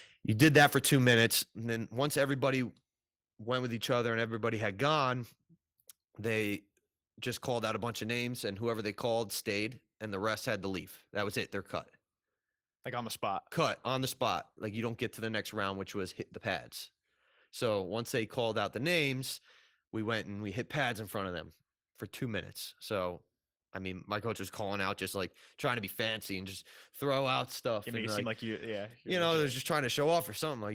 You did that for two minutes. And then once everybody went with each other and everybody had gone, they just called out a bunch of names, and whoever they called stayed, and the rest had to leave. That was it. They're cut. Like on the spot. Cut on the spot. Like you don't get to the next round, which was hit the pads. So once they called out the names, we went and we hit pads in front of them for two minutes. So, I mean, my coach was calling out, just like trying to be fancy and just throw out stuff. It and like, seem like you, yeah, you know, they're just trying to show off or something. Like